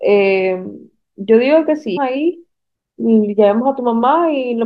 eh, yo digo que sí, ahí y llamemos a tu mamá y le